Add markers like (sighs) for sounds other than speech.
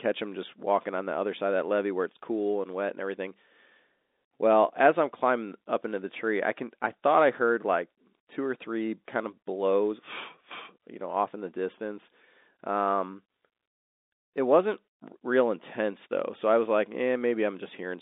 catch him just walking on the other side of that levee where it's cool and wet and everything. Well, as I'm climbing up into the tree, I can I thought I heard like two or three kind of blows, (sighs) you know, off in the distance. Um, it wasn't real intense though. So I was like, eh, maybe I'm just hearing